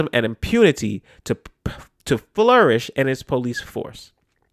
and impunity to, to flourish in its police force.